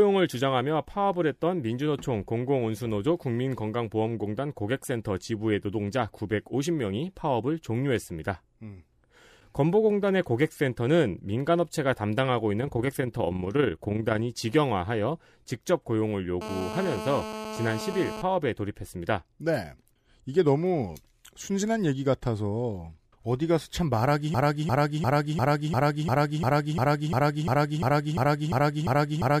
고용을 주장하며 파업을 했던 민주노총 공공운수노조 국민건강보험공단 고객센터 지부의 노동자 950명이 파업을 종료했습니다. 음. 건보공단의 고객센터는 민간업체가 담당하고 있는 고객센터 업무를 공단이 직영화하여 직접 고용을 요구하면서 지난 10일 파업에 돌입했습니다. 네. 이게 너무 순진한 얘기 같아서 어디 가서 참 말하기